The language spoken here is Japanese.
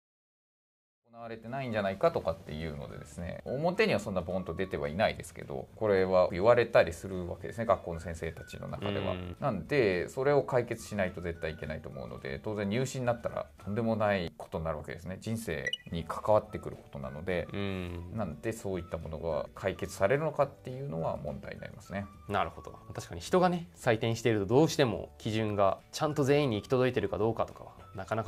だったりが行われてないんじゃないかとかっていうのでですね表にはそんなボンと出てはいないですけどこれは言われたりするわけですね学校の先生たちの中では。なんでそれを解決しないと絶対いけないと思うので当然入試になったらとんでもないことになるわけですね人生に関わってくることなので。うん、なんでそういったものが解決されるのかっていうのは問題になりますね。なるほど確かに人がね採点しているとどうしても基準がちゃんと全員に行き届いてるかどうかとかはなかなか